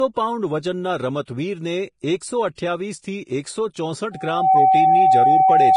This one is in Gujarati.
પાઉન્ડ વજનના રમતવીરને, એકસો અઠ્યાવીસથી એકસો ચોંસઠ ગ્રામ પ્રોટીનની જરૂર પડે